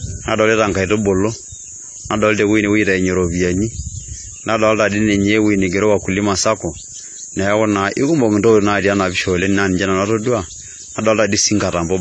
nadolita inkaitubulu, nadolita ewuoi napuoi aaitinye iropiyiani, nadolita dii ninye ewuoi naigero Wakulima SACCO, neaku naa ikumok intokin naatii ena pisha oleng' naa ninche nanu atodua, nadoolta sii inkatambo